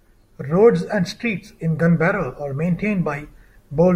Roads and streets in Gunbarrel are maintained by Boulder